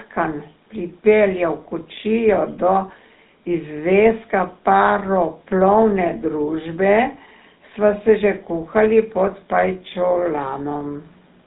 pripeljal kočijo do izveska paroplovne družbe, sva se že kuhali pod pajčolanom.